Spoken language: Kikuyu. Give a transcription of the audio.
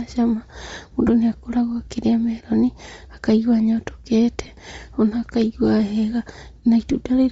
cama. Mũndũ nĩakoragwo akĩrĩa meroni, akaigua anyotokete, ona akaigua wega. Ona itunda rĩrĩ